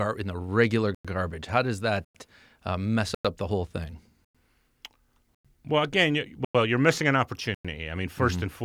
gar- in the regular garbage? How does that uh, mess up the whole thing? Well, again, you, well, you're missing an opportunity. I mean, 1st mm-hmm. and